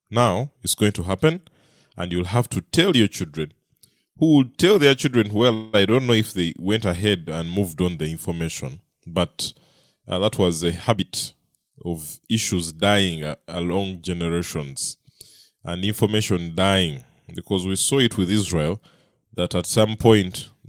Now it's going to happen and you'll have to tell your children, who will tell their children, well, I don't know if they went ahead and moved on the information, but uh, that was a habit of issues dying uh, along generations and information dying because we saw it with Israel that at some point